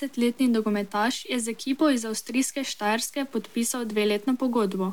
nogometaš je z ekipo iz avstrijske Štajerske podpisal dveletno pogodbo.